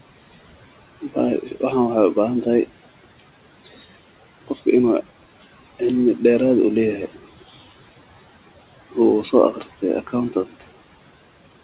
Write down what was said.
Waxaan waxeey ubahan tahay qofka inuu cimi deerad ah leyahay oo uu soo aqriste